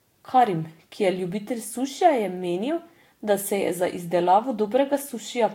Karim, ki je ljubitelj sušija, je menil, da se je za izdelavo dobrega sušija